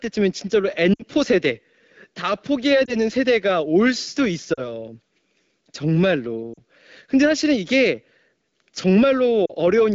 때쯤엔 진짜로 N포 세대 다 포기해야 되는 세대가 올 수도 있어요. 정말로. 근데 사실은 이게 정말로 어려운